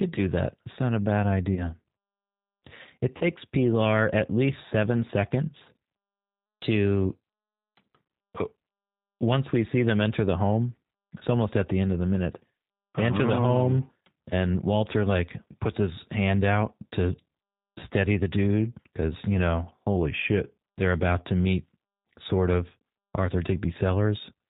could do that. It's not a bad idea. It takes Pilar at least seven seconds to. Uh, once we see them enter the home, it's almost at the end of the minute. They enter oh. the home, and Walter like puts his hand out to steady the dude because you know, holy shit, they're about to meet sort of Arthur Digby Sellers.